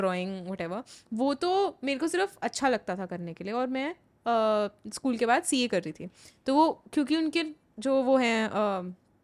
drawing what वो तो मेरे को सिर्फ अच्छा लगता था करने के लिए और मैं स्कूल uh, के बाद सी कर रही थी तो वो क्योंकि उनके जो वो हैं uh,